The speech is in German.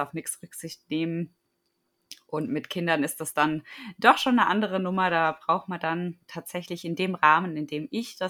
auf nichts Rücksicht nehmen. Und mit Kindern ist das dann doch schon eine andere Nummer. Da braucht man dann tatsächlich in dem Rahmen, in dem ich das